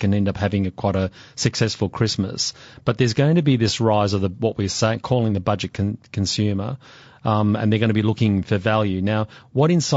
can end up having a, quite a successful Christmas. But there's going to be this rise of the what we're calling the budget con- consumer, um, and they're going to be looking for value. Now, what